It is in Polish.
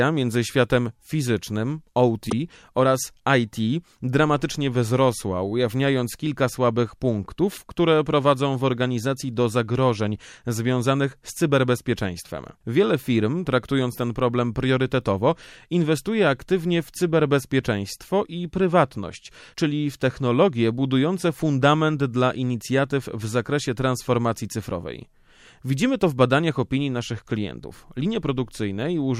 między światem fizycznym, OT oraz IT dramatycznie wzrosła, ujawniając kilka słabych punktów, które prowadzą w organizacji do zagrożeń związanych z cyberbezpieczeństwem. Wiele firm, traktując ten problem priorytetowo, inwestuje aktywnie w cyberbezpieczeństwo i prywatność, czyli w technologie budujące fundament dla inicjatyw w zakresie zakresie transformacji cyfrowej. Widzimy to w badaniach opinii naszych klientów. Linie produkcyjne i